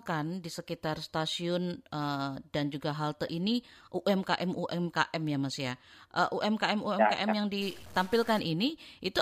di sekitar stasiun uh, dan juga halte ini UMKM UMKM ya Mas ya. Eh, UMKM UMKM ya, ya. yang ditampilkan ini itu